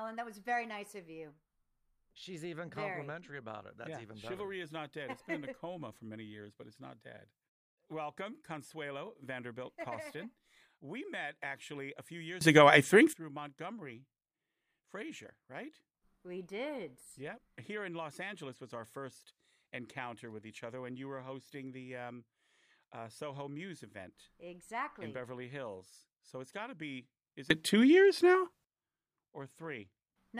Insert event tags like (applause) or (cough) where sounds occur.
Alan, that was very nice of you. She's even complimentary very. about it. That's yeah. even better. Chivalry is not dead. It's been in a (laughs) coma for many years, but it's not dead. Welcome, Consuelo Vanderbilt Costin. (laughs) we met actually a few years ago, I think through Montgomery Frazier, right? We did. Yep. Here in Los Angeles was our first encounter with each other when you were hosting the um, uh, Soho Muse event. Exactly. In Beverly Hills. So it's got to be, is it two years now or three?